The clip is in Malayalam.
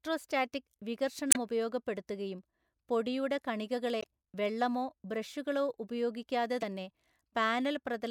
ഇലക്ട്രോസ്റ്റാറ്റിക് വികർഷണമുപയോഗപ്പെടുത്തുകയും, പൊടിയുടെ കണികകളെ വെള്ളമോ ബ്രഷുകളോ ഉപയോഗിക്കാതെതന്നെ പാനൽപ്രതലത്തിൽനിന്ന്